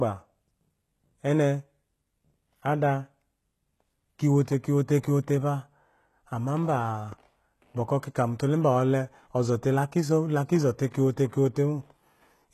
ene ada kiwote kimole kiwote ba amma bwɔkwɔ kikamutule mbawole ɔte lekizɔte kiwote kiwotemo